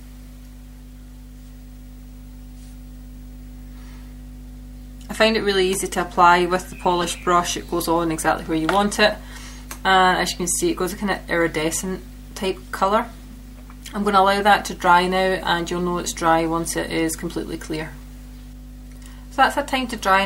I find it really easy to apply with the polish brush, it goes on exactly where you want it and as you can see it goes a kind of iridescent type colour. I'm going to allow that to dry now and you'll know it's dry once it is completely clear. So that's had time to dry